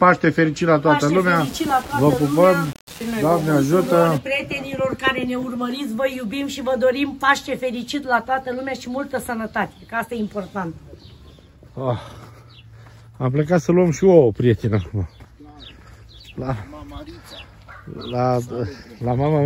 Paște fericit la toată Paște lumea. Fericit la toată vă pupăm, lumea. Doamne ajută. Prietenilor care ne urmăriți, vă iubim și vă dorim Paște fericit la toată lumea și multă sănătate, că asta e important. Oh, am plecat să luăm și ouă, prietenă acum. La, la, la, la mama